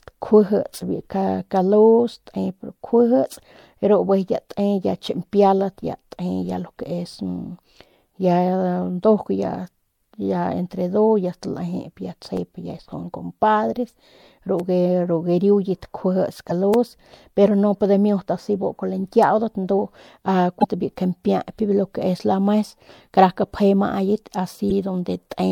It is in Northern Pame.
stakjujits biu kalus tep ru kjuijits ru ya te ya champialat ya te lo que es ya nduk ya entre ndu ya lejep que ya son compadres ru gariuyet kjuijits kalus pero nip damiut asi kuajau lañkiaudat ndu kuent biu kampiayp lo que es lames kara kapje amayet asi donde te